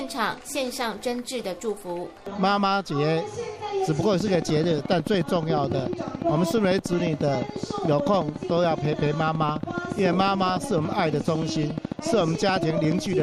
场，献上真挚的祝福。妈妈节只不过是个节日，但最重要的，我们身为子女的，有空都要陪陪妈妈，因为妈妈是我们爱的中心。是我们家庭凝聚的